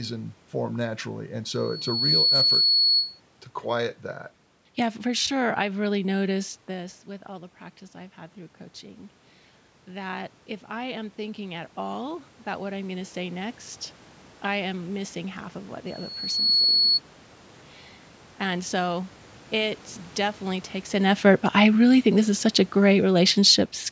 reason, form naturally. And so it's a real effort to quiet that. Yeah, for sure. I've really noticed this with all the practice I've had through coaching that if I am thinking at all about what I'm going to say next, I am missing half of what the other person's saying. And so it definitely takes an effort, but I really think this is such a great relationship skill